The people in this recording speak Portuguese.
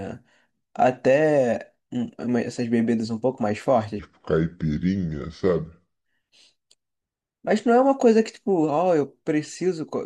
até hum, essas bebidas um pouco mais fortes, tipo caipirinha, sabe? Mas não é uma coisa que, tipo, ó, eu preciso, qu-